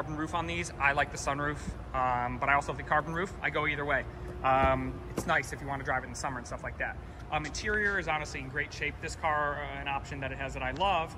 carbon roof on these. I like the sunroof, um, but I also have the carbon roof. I go either way. Um, it's nice if you want to drive it in the summer and stuff like that. Um, interior is honestly in great shape. This car, uh, an option that it has that I love,